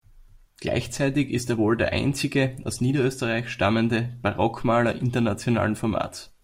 Gleichzeitig ist er wohl der einzige aus Niederösterreich stammende Barockmaler internationalen Formats.